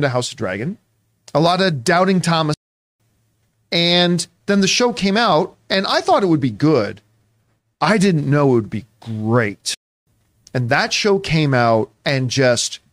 into House of Dragon, a lot of doubting Thomases. And then the show came out, and I thought it would be good. I didn't know it would be great. And that show came out and just